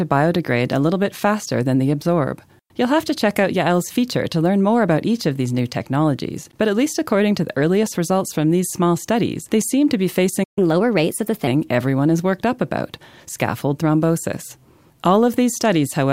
to biodegrade a little bit faster than they absorb. You'll have to check out Yael's feature to learn more about each of these new technologies, but at least according to the earliest results from these small studies, they seem to be facing lower rates of the thing everyone is worked up about scaffold thrombosis. All of these studies,